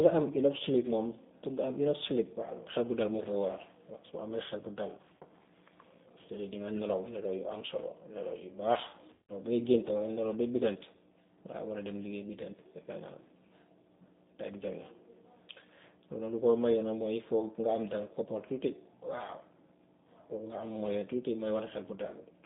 nga am enough sleep moom pour nga am enough sleep waaw xel bu dal moo ko waral. What soo amee xel bu dal soo tëddee dinga nelaw nelaw yu am solo, nelaw yu baax, nelaw bay génta walla nelaw ba bidanti, dangaa war a dem liggéey bidanti fekk na time bi jot na. Loolu lu koo maye nag mooy foog nga am daal koppar tuuti waaw, foog nga am moyen tuuti mooy waral xel bu dal,